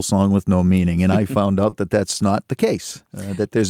song with no meaning and i found out that that's not the case uh, that there's